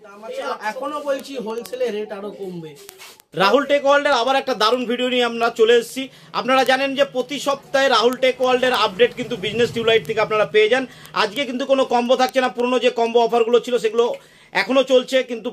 এখনো বলছি হোলসেলে রেট আরো কমবে রাহুল টেক ওয়ার্ল্ডের আবার একটা দারুণ ভিডিও নিয়ে আমরা চলে এসেছি আপনারা জানেন যে প্রতি সপ্তাহে রাহুল টেক ওয়ার্ল্ডের আপডেট কিন্তু বিজনেস টিউলাইট থেকে আপনারা পেয়ে যান আজকে কিন্তু কোনো কম্বো থাকছে না পুরনো যে কম্বো অফারগুলো ছিল সেগুলো এখনও চলছে কিন্তু